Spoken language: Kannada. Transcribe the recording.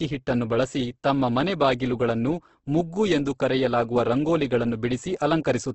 ಹಿಟ್ಟನ್ನು ಬಳಸಿ ತಮ್ಮ ಮನೆ ಬಾಗಿಲುಗಳನ್ನು ಮುಗ್ಗು ಎಂದು ಕರೆಯಲಾಗುವ ರಂಗೋಲಿಗಳನ್ನು ಬಿಡಿಸಿ ಅಲಂಕರಿಸುತ್ತಾರೆ.